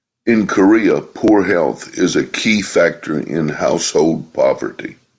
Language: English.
In Korea poor health is a key factor in household poverty.